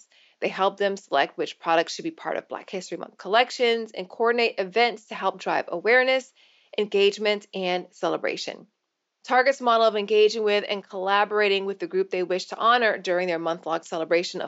They help them select which products should be part of Black History Month collections and coordinate events to help drive awareness, engagement, and celebration. Target's model of engaging with and collaborating with the group they wish to honor during their month long celebration of